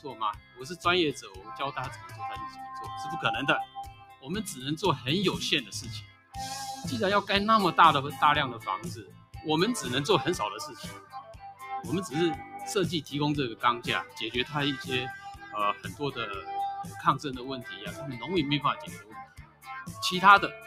做吗？我是专业者，我教大家怎么做，他就怎么做，是不可能的。我们只能做很有限的事情。既然要盖那么大的大量的房子，我们只能做很少的事情。我们只是设计提供这个钢架，解决它一些。呃，很多的抗争的问题呀，他们农民没办法解决的问题，其他的